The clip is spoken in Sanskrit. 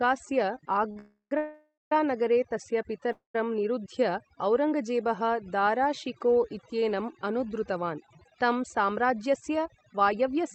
निष्कास्य, आग्रा नगरे तस्य पितरं निरुद्ध्य, औरङ्गजेबः दारा शिको इत्येनम् अनुद्रुतवान्, तं साम्राज्यस्य वायव्य